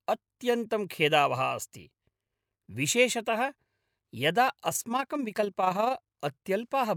अत्यन्तं खेदावहा अस्ति, विशेषतः यदा अस्माकं विकल्पाः अत्यल्पाः